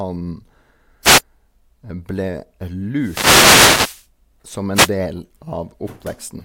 han ble lurt som en del av oppveksten.